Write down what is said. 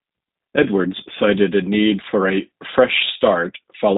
Edwards cited a need for a "fresh start" following